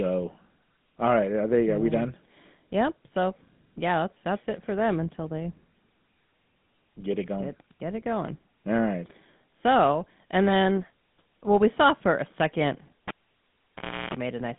go all right. Are they? Are we done? Yep. So, yeah, that's that's it for them until they get it going. Get, get it going. All right. So, and then, well, we saw for a second made a nice